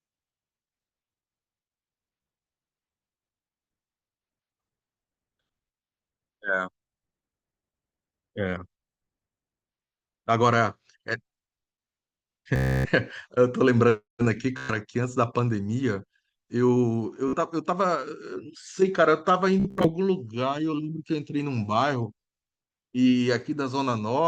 É. Agora, é, eu tô lembrando aqui, cara, que antes da pandemia, eu, eu tava, eu tava, eu não sei, cara, eu tava indo para algum lugar e eu lembro que eu entrei num bairro e aqui da Zona Norte,